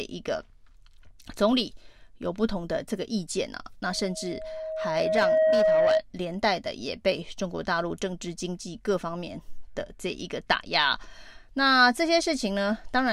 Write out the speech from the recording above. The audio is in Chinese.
一个总理有不同的这个意见啊，那甚至还让立陶宛连带的也被中国大陆政治、经济各方面的这一个打压。那这些事情呢，当然